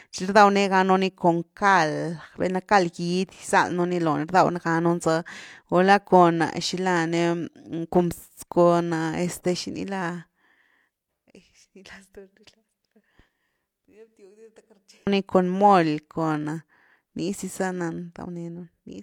tchi rdaw né ganu ni cun cald, velna cald gidy gizal nuní loo ni rdaw ganu ni zë, gula cun xila ni cun este xini la cun moly cun, nizy za nana rdaw ne nú ni,